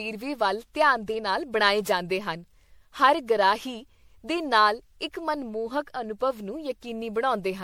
ਵੇਰਵੇ ਵੱਲ ਧਿਆਨ ਦੇ ਨਾਲ ਬਣਾਏ ਜਾਂਦੇ ਹਨ, ਹਰ ਗਰਾਹੀ ਦੇ ਨਾਲ ਇੱਕ ਮਨਮੋਹਕ ਅਨੁਭਵ ਨੂੰ ਯਕੀਨੀ ਬਣਾਉਂਦੇਹਨ।